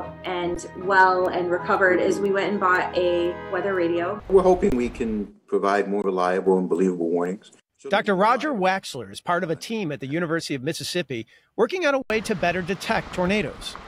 and well and recovered is we went and bought a weather radio. We're hoping we can provide more reliable and believable warnings. Dr. Roger Waxler is part of a team at the University of Mississippi working on a way to better detect tornadoes.